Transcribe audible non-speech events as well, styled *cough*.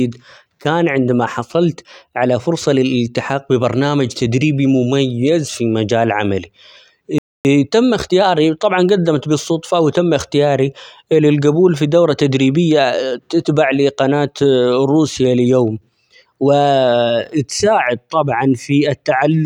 كان عندما حصلت على فرصة للإلتحاق ببرنامج تدريبي مميز في مجال عملي *hesitation* تم اختياري، طبعًا قدمت بالصدفة ،وتم اختياري *hesitation* للقبول في دورة تدريبية *hesitation* تتبع لقناة *hesitation* روسيا اليوم ،و *hesitation* تساعد طبعا في التعلم